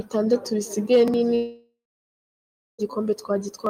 bitandatu bisigaye ninitwara n’igikombe twagitwara.